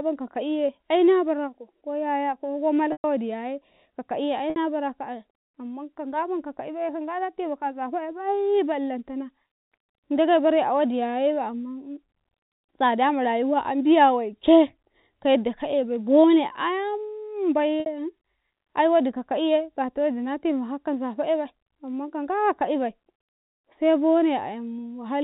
ka ka'iye aina barako, ko yaya ko malka wodi yaye ka ka'iye aina barako amman kangamandi ka ka'ibe kanga na temaka nzafa ebai ballantana ndagei bare a wodi ya yebai amma rayuwaam biya waike ka yadda ka ebai bone aimbaiye ai wadi ka ka'iye bata wodina temaka anzafe aebai amman kangawa ka'ibai se bone aim wahala